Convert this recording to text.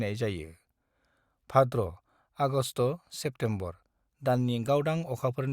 जायो, भाद्र' (August'- September) दाननि गावदां अखाफोरनि